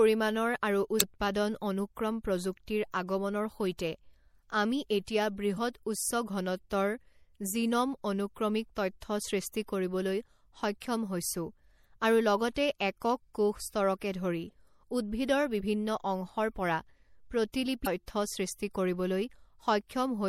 পৰিমাণৰ আৰু উচ্চ উৎপাদন অনুক্ৰম প্ৰযুক্তিৰ আগমনৰ সৈতে আমি এতিয়া বৃহৎ উচ্চ-ঘনত্বৰ জিন'ম অনুক্ৰমিক তথ্য সৃষ্টি কৰিবলৈ সক্ষম হৈছো আৰু লগতে একক কোষ স্তৰকে ধৰি উদ্ভিদৰ বিভিন্ন অংশৰ পৰা প্ৰতিলিপি তথ্য সৃষ্টি কৰিবলৈ সক্ষম